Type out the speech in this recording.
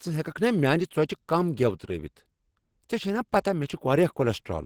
ژٕ ہیککھ نا میانہِ ژوچہِ كم گیو تر٘ٲوِتھ ؟ ژے چھے نا پتاہ مے٘ چُھ وارِیاہ كلسٹرال